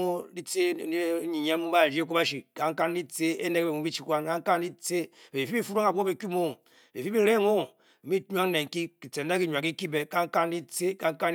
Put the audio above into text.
ba pe be leng oh kan pai